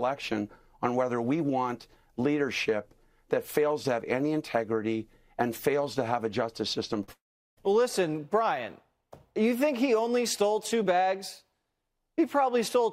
election on whether we want leadership that fails to have any integrity and fails to have a justice system for Well, listen, Brian, you think he only stole two bags? He probably stole